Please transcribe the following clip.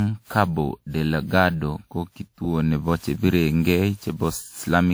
cabo Delgado ko kituo nepo chepirenge chepo slamik